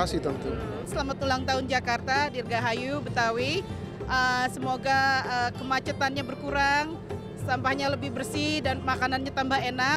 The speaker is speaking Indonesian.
tentu. Hmm. Selamat ulang tahun Jakarta, Dirgahayu, Betawi. Uh, semoga uh, kemacetannya berkurang, sampahnya lebih bersih dan makanannya tambah enak.